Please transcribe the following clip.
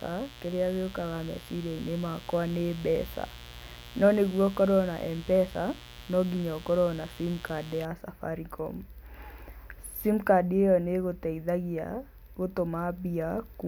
kĩrĩa gĩũkaga meciria-inĩ makwa nĩ mbeca. No nĩguo ũkorwo na M-PESA, no nginya ukorwo na simcard ya Safaricom. Simcard ĩyo nĩ gũteithagia gũtũma mbia